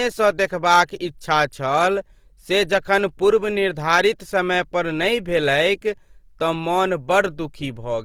देखबाक इच्छा छल से जखन पूर्वनिर्धारित समय पर नहि भेलैक तँ मन बड़ दुखी भऽ